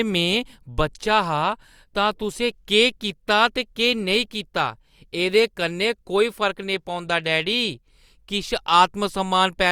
में बच्चा हा तां तुसें केह् कीता ते केह् नेईं कीता, एह्दे कन्नै कोई फर्क नेईं पौंदा, डैडी। किश आत्म-सम्मान